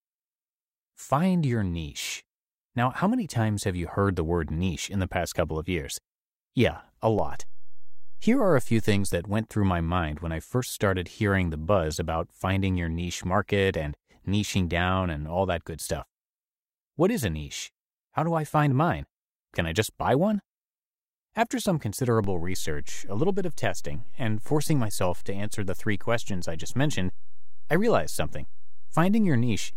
Find your niche. Now, how many times have you heard the word niche in the past couple of years? Yeah, a lot. Here are a few things that went through my mind when I first started hearing the buzz about finding your niche market and niching down and all that good stuff. What is a niche? How do I find mine? Can I just buy one? After some considerable research, a little bit of testing, and forcing myself to answer the three questions I just mentioned, I realized something. Finding your niche